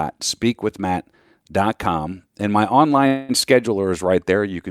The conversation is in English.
www.speakwithmatt.com. And my online scheduler is right there. You can